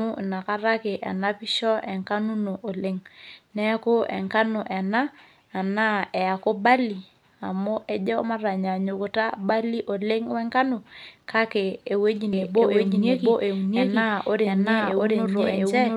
inakata ake enapisho enkano ino oleng. neku engano ena ashu eeku berley amu ejo mataanyaanyukita berley oleng we ngano, amu ewueji nebo eunieki, ore ninye eunoto enye